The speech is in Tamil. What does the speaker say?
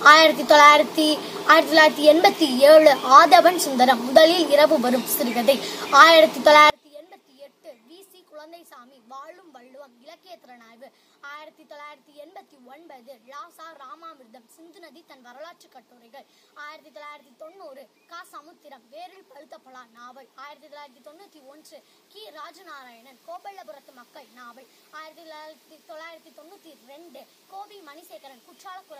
ஆயிரத்தி தொள்ளாயிரத்தி ஆயிரத்தி தொள்ளாயிரத்தி எண்பத்தி ஏழு ஆதவன் சுந்தரம் முதலில் இரவு வரும் சிறுகதை ஆயிரத்தி தொள்ளாயிரத்தி எண்பத்தி எட்டு வி சி குழந்தைசாமி வாழும் வள்ளுவம் இலக்கிய திறனாய்வு ஆயிரத்தி தொள்ளாயிரத்தி எண்பத்தி ஒன்பது லா சா ராமாமிர்தம் சிந்து நதி தன் வரலாற்று கட்டுரைகள் ஆயிரத்தி தொள்ளாயிரத்தி தொண்ணூறு கா சமுத்திரம் வேரில் பழுத்த பலா நாவல் ஆயிரத்தி தொள்ளாயிரத்தி தொண்ணூற்றி ஒன்று கி ராஜநாராயணன் கோபல்லபுரத்து மக்கள் நாவல் ஆயிரத்தி தொள்ளாயிரத்தி தொள்ளாயிரத்தி தொண்ணூற்றி ரெண்டு கோபி மணிசேகரன்